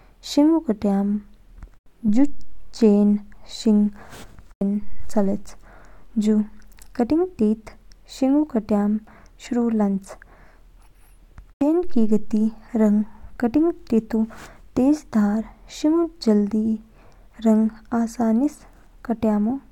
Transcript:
शिंगू कट्याम जू चेन शिंगू देन चालेच, जो कटिंग टीथ शिंगू कट्याम शुरू लान्च। चेन की गति रंग कटिंग टीथऊ तेज धार शिंगू जल्दी रंग आसानीस काट्यामो